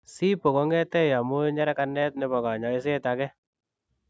CIPO kongetei amuu nyerekaneet nepo kanyaiseet agee.